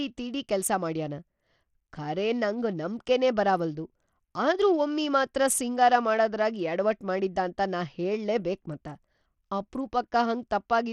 ತೀಡಿ ಕೆಲ್ಸಮಾಡ್ಯಾನ, ಖರೇ ನಂಗ್‌ ನಂಬ್ಕೆನೇ ಬರಾವಲ್ದು. ಆದ್ರೂ ಒಮ್ಮಿ ಮಾತ್ರ ಸಿಂಗಾರ ಮಾಡದ್ರಾಗ್ ಯಡವಟ್‌ ಮಾಡಿದ್ದಾಂತ ನಾ ಹೇಳ್ಲೇ ಬೇಕ್‌ ಮತ್ತ. ಅಪರೂಪಕ್ಕ ಹಂಗ ತಪ್ಪಾಗಿತ್ತೇನೋ